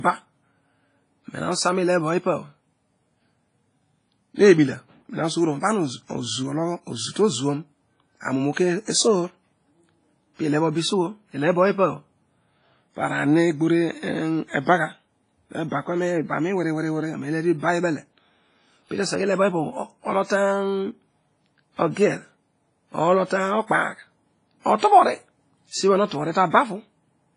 uba melo ana usa nile so ipa ne bila bha na usughuron pana ozu oloyhe ozu to zuon anuua obho besore pilebo parahi eghoor ne bagha teba kua ebani wiri wiriuiri nelo eedi iba ibehe poedi oseghe ilebo ipa bho ologh tan ogel or ologh to kpagh otobhori sibha no to bhori tabafu